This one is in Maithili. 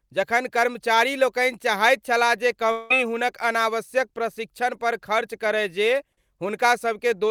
जखन कर्मचारी लोकनि चाहैत छलाह जे कम्पनी हुनक अनावश्यक प्रशिक्षण पर खर्च करय जे हुनकासभकेँ